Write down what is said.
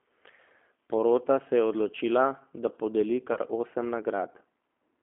Porota se je odločila, da podeli kar osem nagrad.